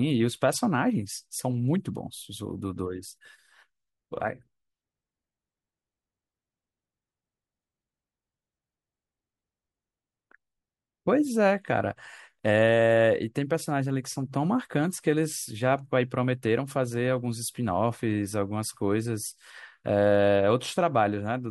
E os personagens são muito bons os do dois. Pois é, cara. É, e tem personagens ali que são tão marcantes que eles já aí prometeram fazer alguns spin-offs, algumas coisas, é, outros trabalhos, né, do